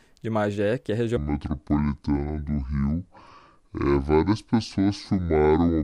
de Magé, que é a região metropolitana do Rio. É, várias pessoas filmaram